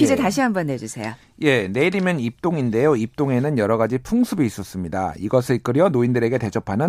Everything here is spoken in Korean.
예. 네. 다시 한번 내주세요. 예, 내일이면 입동인데요. 입동에는 여러 가지 풍습이 있었습니다. 이것을 끓여 노인들에게 대접하는